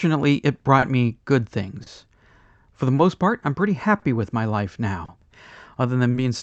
fortunately, it brought me good things. For the most part, I'm pretty happy with my life now. Other than being